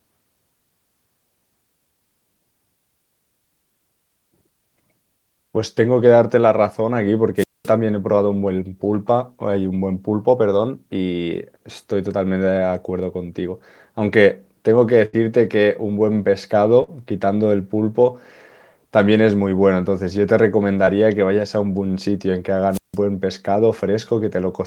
Pues tengo que darte la razón aquí porque también he probado un buen pulpa, hay un buen pulpo, perdón, y estoy totalmente de acuerdo contigo. Aunque tengo que decirte que un buen pescado, quitando el pulpo, también es muy bueno. Entonces yo te recomendaría que vayas a un buen sitio en que hagan buen pescado fresco, que te lo